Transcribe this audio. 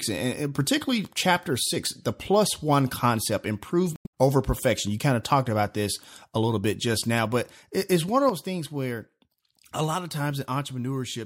And, and particularly chapter six, the plus one concept, improvement over perfection. You kind of talked about this a little bit just now, but it's one of those things where a lot of times in entrepreneurship